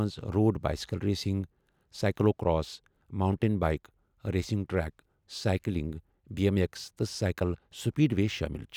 منٛز road bicycle racing, cyclocross, mountain bike racing, track cycling, B M X, تہٕ cycle speedway شٲمِل